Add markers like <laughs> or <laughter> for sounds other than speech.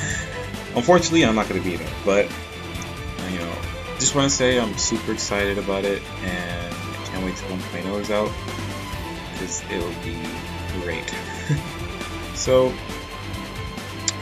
<laughs> Unfortunately, I'm not going to be there, but, you know, just want to say I'm super excited about it, and I can't wait till 1.0 is out, because it'll be great. <laughs> so,